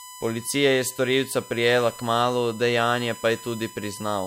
Policija je storilca prijela kmalu, dejanje pa je tudi priznal.